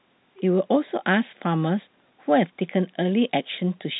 it will also ask farmers who have taken early action to